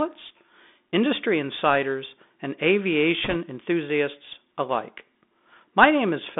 industry insiders, and aviation enthusiasts alike. My name is Phil